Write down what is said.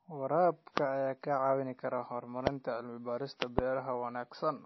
Waraabka ayaa kaa caawin kara horumarinta cilmi baarista beeraha wanaagsan.